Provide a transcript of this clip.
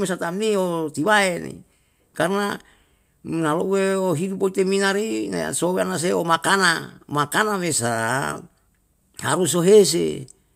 mesa tam ni yo, tiwae ni, karna naluwe yo hidup utemina ri na yamsou anase yo makana, makana mesa, haruso hese,